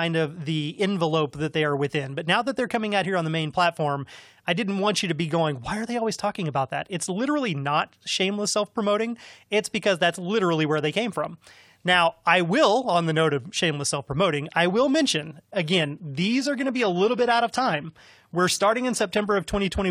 of the envelope that they are within. But now that they're coming out here on the main platform, I didn't want you to be going, why are they always talking about that? It's literally not shameless self promoting. It's because that's literally where they came from. Now, I will, on the note of shameless self promoting, I will mention again, these are going to be a little bit out of time. We're starting in September of 2021